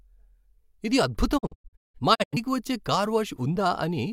ఇది అద్భుతం! మా ఇంటికి వచ్చే కార్ వాష్ ఉందా అని